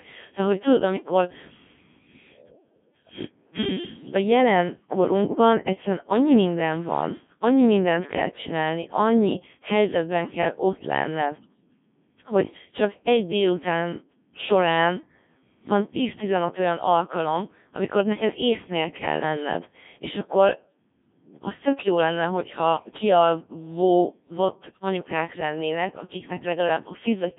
Szóval, hogy tudod, amikor a jelen korunkban egyszerűen annyi minden van, annyi mindent kell csinálni, annyi helyzetben kell ott lenned, hogy csak egy délután során van 10-15 olyan alkalom, amikor neked észnél kell lenned. És akkor az tök jó lenne, hogyha kialvóvott anyukák lennének, akiknek legalább a fizikai